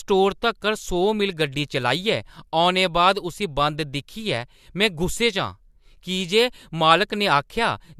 स्टोरै तक्कर सौ मील गड्डी चलाइयै औने बाद उस्सी बंद दिक्खियै में गुस्से च आं की जे मालकै ने आखेआ